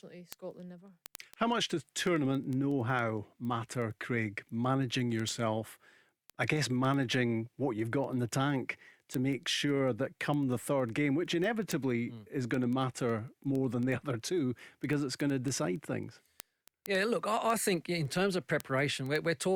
Scotland never. How much does tournament know how matter, Craig? Managing yourself, I guess, managing what you've got in the tank to make sure that come the third game, which inevitably mm. is going to matter more than the other two because it's going to decide things. Yeah, look, I, I think in terms of preparation, we're, we're